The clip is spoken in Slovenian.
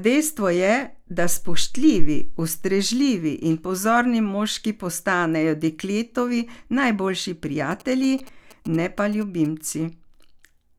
dejstvo je, da spoštljivi, ustrežljivi in pozorni moški postanejo dekletovi najboljši prijatelji, ne pa ljubimci.